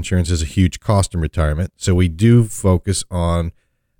insurance is a huge cost in retirement. So we do focus on